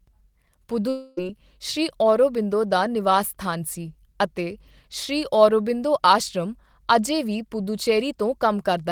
ਪੁਦੂਚੇਰੀ ਸ਼੍ਰੀ ਔਰੋਬਿੰਦੋ ਦਾ ਨਿਵਾਸ ਸਥਾਨ ਸੀ ਅਤੇ ਸ਼੍ਰੀ ਔਰੋਬਿੰਦੋ ਆਸ਼ਰਮ ਅਜੇ ਵੀ ਪੁਦੂਚੇਰੀ ਤੋਂ ਕੰਮ ਕਰਦਾ